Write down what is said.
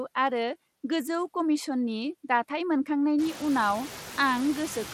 आरो गोजौ कमीशननि दाथाइ मोनखांनायनि उनाव, आं गोसोखौ